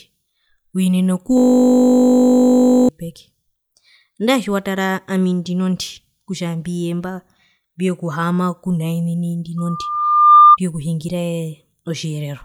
uyenena okuhaama peke andae tjiwatara ami ndinondi kutja mbiyemba mbiyekuhaama kunaene nai ndinondi mbiyekuhikira ee otjiherero